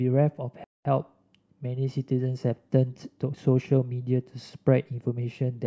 bereft of help many citizens have turned to social media to spread information